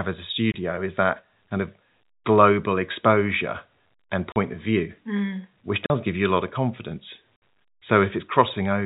have as a studio is that kind of global exposure and point of view, mm. which does give you a lot of confidence. So if it's crossing over